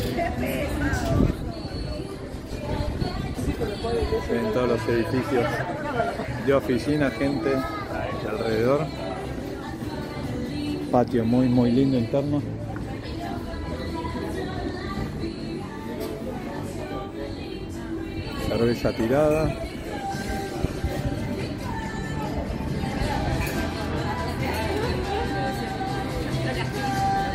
edificios de oficina, gente alrededor. Patio muy, muy lindo interno. Cerveza tirada.